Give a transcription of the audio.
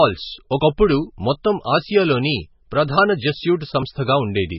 Paul's ఒకప్పుడు మొత్తం ఆసియాలోని ప్రధాన జెస్యూట్ సంస్థగా ఉండేది.